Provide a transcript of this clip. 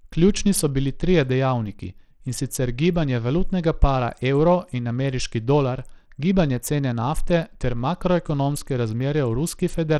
Ključni so bili trije dejavniki, in sicer gibanje valutnega para evo in ameriški dolar, gibanje cene nafte ter makroekonomske razmere v Ruski